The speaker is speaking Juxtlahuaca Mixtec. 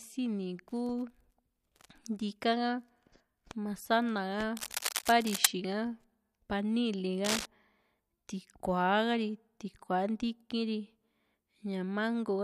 sini yu ku ntika ha, masana ha, paxixi ha, panili ha, tikuaa ha ri, tikua ntíkii ri, ña mango